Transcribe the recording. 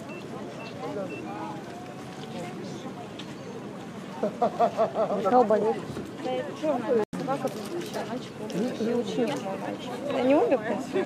Михаил болит. Черная собака, мальчик учил Не умер, ну,